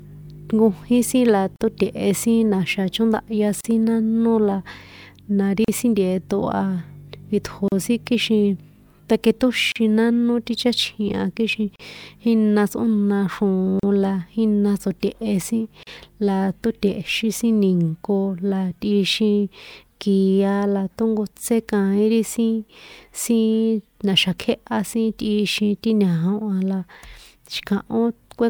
nkojín sin la tote̱he sin na̱xa̱ chóndahya sin nánó la ndá ti sin nte̱to itjo sin kixin taketoxin nánó ti cháchjin kixin jína tsꞌona xroon la jína tso̱te̱he sin la totexin sin ni̱nko la tꞌixin kia la tonkotse kaín ri sin sin na̱xa̱ kjeha sin tixin ti ñao a la xi̱kaho